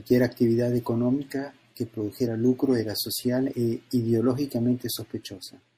Cualquier actividad económica que produjera lucro era social e ideológicamente sospechosa.